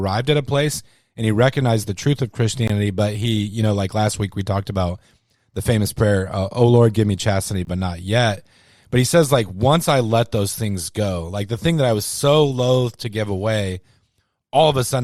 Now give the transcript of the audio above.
arrived at a place and he recognized the truth of Christianity, but he, you know, like last week we talked about the famous prayer, uh, Oh Lord, give me chastity, but not yet. But he says, like, once I let those things go, like the thing that I was so loath to give away, all of a sudden